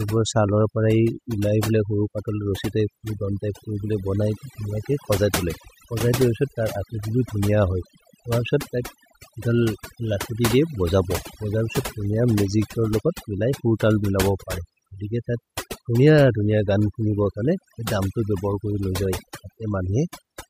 खेव्वर् सालोर् अपरि उलै बोले। होरु पतल् रोसित एके दोन्त एके कोइ बोले बोनै दुनिअ एके खोजै तु ले। खोजै तु एसत् त अके जुदु दुनिअ होइ। होइ असत् पेक् तुतल् लख्ति दे बोजबो, बोजबोसत् दुनिअ मगिचोर् लो कोत् मिलै हूतल् मिल बो परे। खो दिये तद् दुनिअ दुनिअ गन् फुनि बो कने ए दम्दोर् बेबो कोइ लोजै, अत्ते मन्हे